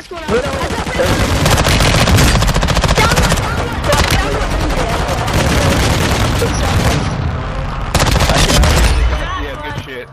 going on. Down, down, down, one.